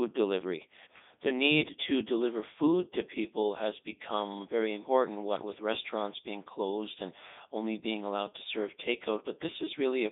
delivery the need to deliver food to people has become very important, what with restaurants being closed and only being allowed to serve takeout. But this is really a